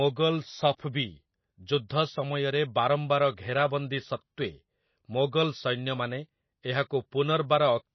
ମୋଗଲ ସଫ୍‌ବୀ ଯୁଦ୍ଧ ସମୟରେ ବାରମ୍ବାର ଘେରାବନ୍ଦୀ ସତ୍ତ୍ୱେ ମୋଗଲ ସୈନ୍ୟମାନେ ଏହାକୁ ପୁନର୍ବାର